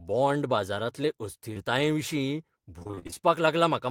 bond बाजारांतले अस्थिरतायेविशीं भंय दिसपाक लागला म्हाका